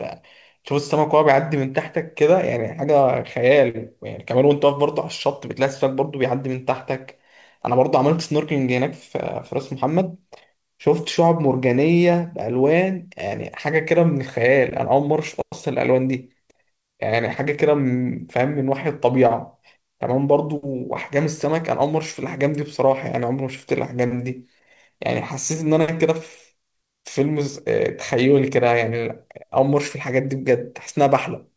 تشوف السمك وهو بيعدي من تحتك كده يعني حاجة خيال يعني كمان وانت واقف برضه على الشط بتلاقي السمك برضه بيعدي من تحتك انا برضه عملت سنوركلينج هناك في في راس محمد شفت شعب مرجانية بألوان يعني حاجة كده من الخيال انا اول مرة اشوف اصلا الألوان دي يعني حاجة كده من- فاهم من وحي الطبيعة كمان برضه احجام السمك انا اول مرة اشوف الاحجام دي بصراحة يعني عمري ما شفت الاحجام دي يعني حسيت ان انا كده في في فيلم ز- آه، تخيلي كده يعني امرش في الحاجات دي بجد حاسس انها بحلم